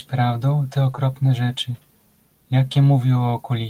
prawdą te okropne rzeczy, jakie mówił o okuliście."